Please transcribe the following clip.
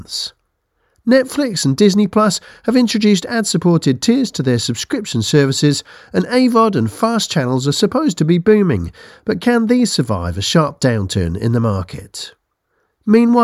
months. Netflix and Disney Plus have introduced ad supported tiers to their subscription services, and AVOD and FAST channels are supposed to be booming. But can these survive a sharp downturn in the market? Meanwhile,